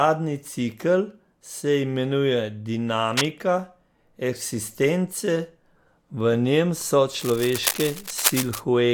zadnji cikel se imenuje Dinamika eksistence, v njem so človeške silhuete.